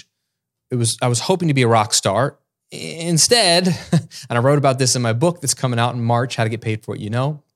it was I was hoping to be a rock star. Instead, and I wrote about this in my book that's coming out in March, How to Get Paid for What You Know.